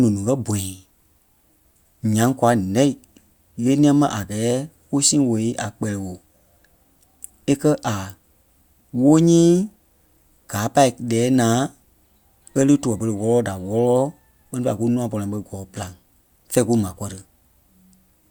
lóno ŋgɛ bɔ̃yɛ nyaŋ kwa nɛ̂ ɣeniɛi ma a gɛɛ kú sii woo a kpɛlɛɛ woo é kɛ̀ a wóo nyii gaa pâi lɛ́ɛ naa e lí tuɛ-pere wɔ́lɔ-wɔlɔ da wɔlɔ-wɔlɔ kpɛ́ni fêi la kúnua pɔlɔ-ŋai ɓé kɔɔ pîlaŋ fɛ̂ɛ ku maa kɔ́ri.